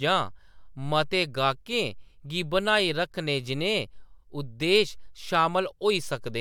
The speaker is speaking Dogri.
जां मते गाह्‌‌कें गी बनाए रखने जनेह् उद्देश शामल होई सकदे